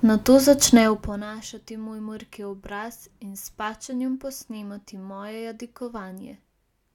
Nato začne oponašati moj mrki obraz in s pačenjem posnemati moje jadikovanje.